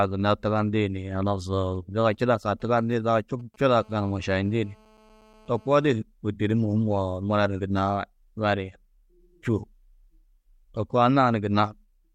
gunna du tugandi nii halas zaga čidakã tugandi, zaga čidakã mašayindi. To koo di kôi to di mûhum mura ni gunna čûo. To koo anna-ã ni gunna